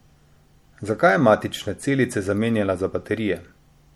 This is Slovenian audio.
Zakaj je matične celice zamenjala za baterije?